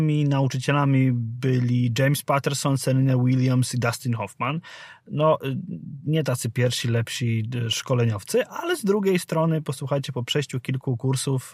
nauczycielami byli James Patterson, Serena Williams i Dustin Hoffman. No, nie tacy pierwsi, lepsi szkoleniowcy, ale z drugiej strony, posłuchajcie, po przejściu kilku kursów